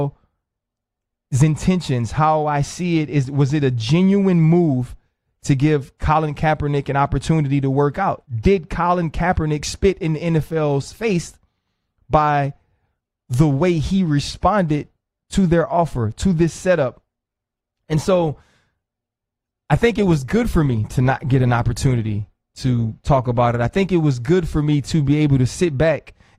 intentions, how I see it is was it a genuine move to give Colin Kaepernick an opportunity to work out? Did Colin Kaepernick spit in the NFL's face by the way he responded to their offer, to this setup? And so I think it was good for me to not get an opportunity to talk about it. I think it was good for me to be able to sit back